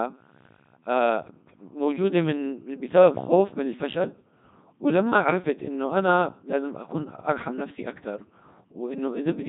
آه موجوده من بسبب خوف من الفشل ولما عرفت انه انا لازم اكون ارحم نفسي اكثر وانه اذا بدي